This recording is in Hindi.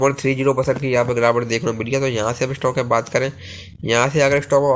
पॉइंट थ्री जीरो परसेंट की यहाँ पर गिरावट देखने को मिली है तो यहाँ से अब स्टॉक की बात करें यहाँ से अगर स्टॉक में